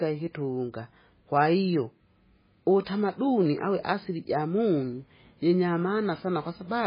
ikitunga, kwahiyo uwutamaduni au iasili jamunu jinyamana sana kwasababu,